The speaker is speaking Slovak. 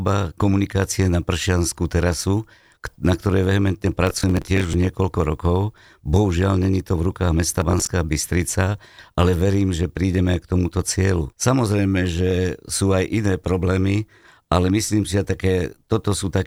komunikácie na Pršianskú terasu, na ktorej vehementne pracujeme tiež už niekoľko rokov. Bohužiaľ, není to v rukách mesta Banská Bystrica, ale verím, že prídeme k tomuto cieľu. Samozrejme, že sú aj iné problémy, ale myslím si, že také, toto sú také